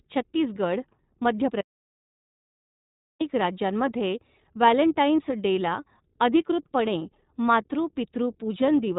छत्तीसगड, मध्य अनेक राज्यांमध्ये व्हॅलेंटाईन्स डेला अधिकृतपणे मातृ पितृ पूजन